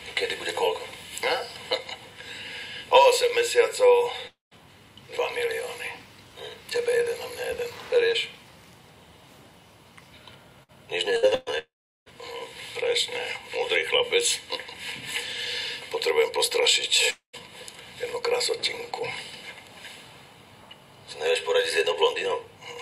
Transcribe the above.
Kedy bude koľko? A? Hm? 8 mesiacov, 2 milióny. Hm. Tebe jeden a mne jeden. Berieš? Nič nie je zadarmo, nie? Hm, presne, múdry chlapec potrebujem postrašiť jednu krasotinku. Si nevieš poradiť s jednou blondinou?